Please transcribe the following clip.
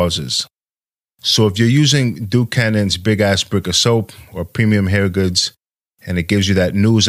causes. So if you're using Duke Cannon's big ass brick of soap or premium hair goods, and it gives you that news